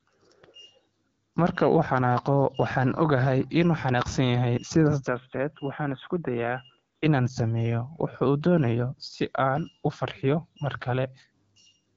"Marka uu xanaaqo, waxaan ogahay inuu xanaaqsan yahay, sidaas darteed waxaan isku dayaa inaan sameeyo waxa uu doonayo si uu u farxiyo mar kale."